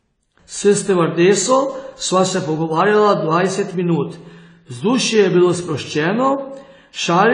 S stevardeso sva se pogovarjala dvajset minut, vzdušje je bilo sproščeno, šalili